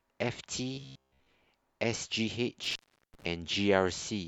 F T S G H and G R C